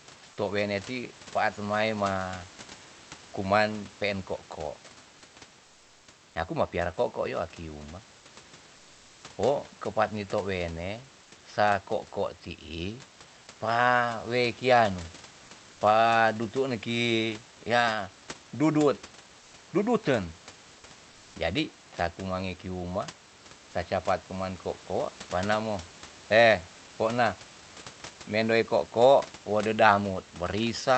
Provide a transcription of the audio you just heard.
si tou wene ti paat remae ma kuman peen ko'ko nyaku ma piara ko'ko yo aki uma wo kepat ti tou wene sa ko'ko ti'i pa we kianu pa dutu ni ki ya dudut duduten jadi saku mange ki uma sa sia pa kuman ko'ko pa namo he wo ena nende ko'ko we dedamut werisa